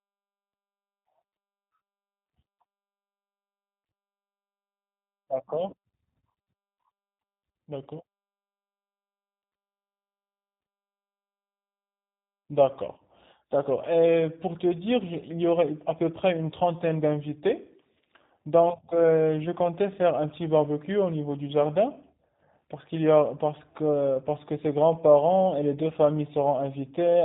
D'accord, d'accord, d'accord, d'accord. Et pour te dire, je- il y aurait à peu près une trentaine d'invités. Donc, euh, je comptais faire un petit barbecue au niveau du jardin parce qu'il y a, parce que, parce que ses grands-parents et les deux familles seront invités